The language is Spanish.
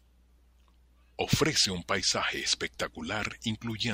Ofrece un paisaje espectacular incluyendo